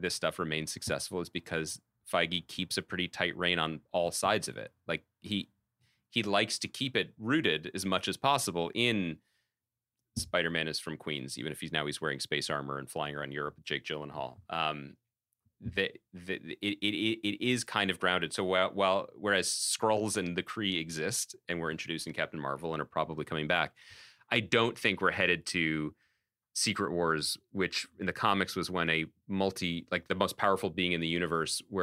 this stuff remains successful is because Feige keeps a pretty tight rein on all sides of it. Like he, he likes to keep it rooted as much as possible in Spider Man is from Queens, even if he's now he's wearing space armor and flying around Europe with Jake Gyllenhaal. Um, that it, it, it is kind of grounded. So while, while whereas Skrulls and the Kree exist, and we're introducing Captain Marvel and are probably coming back, I don't think we're headed to Secret Wars, which in the comics was when a multi, like the most powerful being in the universe, wearing